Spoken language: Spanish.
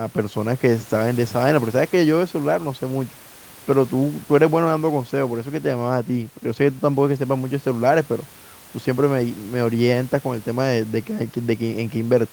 personas que saben de esa vaina, porque sabes que yo de celular no sé mucho, pero tú, tú eres bueno dando consejos, por eso es que te llamaba a ti. Yo sé que tú tampoco es que sepas mucho de celulares, pero tú siempre me, me orientas con el tema de, de, que, hay que- de que- en qué invertir,